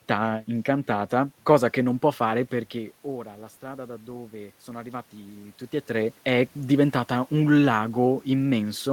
città incantata, cosa che non può fare perché ora la strada da dove sono arrivati tutti e tre è diventata un lago immenso